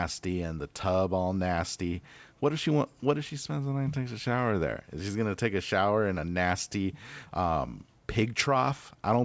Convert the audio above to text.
nasty, and the tub all nasty. What if she want? What if she spends the night and takes a shower there? Is she's gonna take a shower in a nasty um, pig trough? I don't